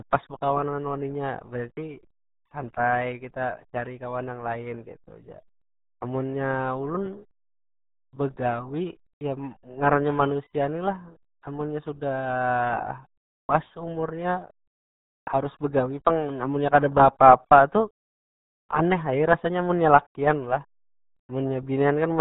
pas bekawanan wan inya, berarti santai kita cari kawan nang lain. Amunnya ulun begawi, ya ngarannya manusia ni lah amunnya sudah pas umurnya harus begawi pang. Amunnya kada beapa- apa tuh aneh ai rasanya munnya lakian lah. Munnya binian kan